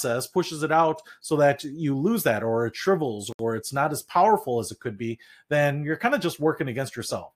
pushes it out so that you lose that or it shrivels or it's not as powerful as it could be, then you're kind of just working against yourself.